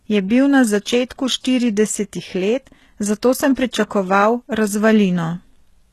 je bil na začetku štiridesetih let, zato sem pričakoval razvalino.